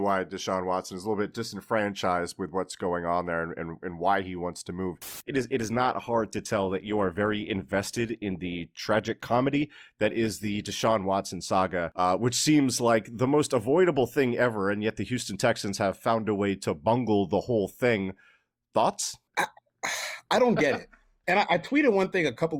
why Deshaun Watson is a little bit disenfranchised with what's going on there and, and, and why he wants to move. It is it is not hard to tell that you are very invested in the tragic comedy that is the Deshaun Watson saga, uh, which seems like the most avoidable thing ever, and yet the Houston Texans have found a way to bungle the whole thing. Thoughts? I don't get it. And I, I, tweeted one thing a couple